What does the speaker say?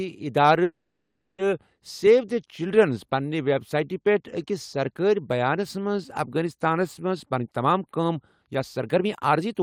اِدارٕ 'save the چلرنڑَن' پننہِ ویب سایٹہِ پٮ۪ٹھ أکِس سرکٲری بیانَس منٛز افغانستانَس منٛز پنٕنی تمام کأم یا سرگرمیہِ عٲرضی